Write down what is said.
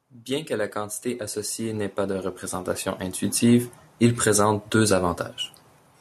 Bien que la quantité associée n'ait pas de représentation intuitive, il présente deux avantages.